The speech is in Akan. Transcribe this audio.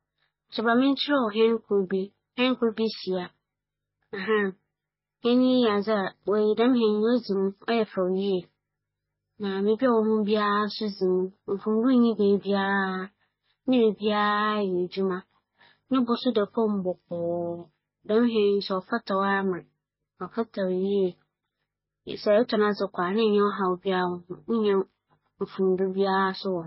na wͻdze twuw o, nsu ara na ohia ntsi tͻ na nnsɛ wo